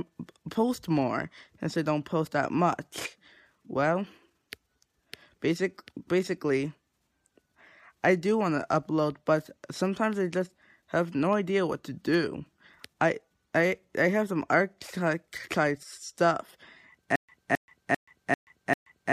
post more since I don't post that much. Well, basic basically, I do want to upload, but sometimes I just have no idea what to do. I I I have some archive stuff,